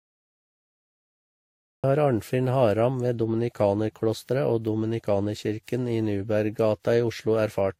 har Arnfinn Haram ved dominikanerklosteret og dominikanerkirken i Neuberggata i Oslo erfart.